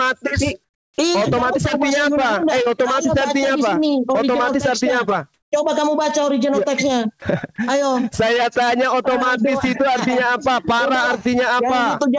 otomatis eh, artinya apa? Eh, otomatis artinya apa? Otomatis artinya apa? Coba kamu baca original iya. teksnya. Ayo. Saya tanya otomatis Aduh. itu artinya apa? Para artinya apa? Yang itu